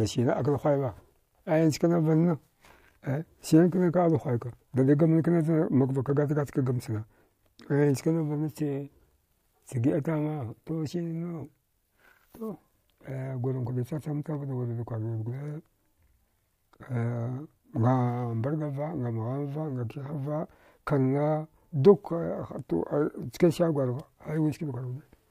dasiya akada ghuwayalle aya njkana vanna siyan kna kada huwaika dadagaman kna zna makvaka gatgatka gamchana aya njkana vannache giəa tama to sirannau to aya gurankwada chacham tamva dawurada kwarwiwud gule aya nga mbargava nga mghamva nga kihava kanna dukaha chkansen gurgha ai wiskada kwa wuda